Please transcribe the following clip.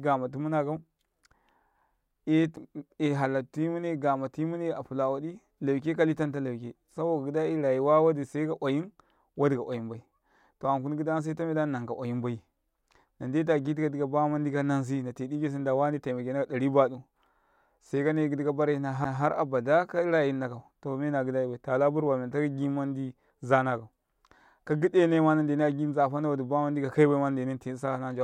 mutti mu nakau, 'yay mune mutti mune a fula waɗi lauke kali tam ta lauke. Saboka gidai rayuwa wadi seka oyum wadi ka oyumba to ankun gida yam se tameda nananka oyumbai na ndate gitika ba mandi kanansi na nda wane te makenak ɗari buɗu se kanai kabare hnaya har abada ka rayunnakau ta mena gida i bai. Kau ka gidenai ma na ndene ka gi nzafana wada ba mendi ka kai bama na njawa